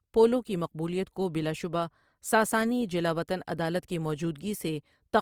polo کی مقبولیت کو 'بلاشبہ ساسانی جلاوطن عدالت کی موجودگی سے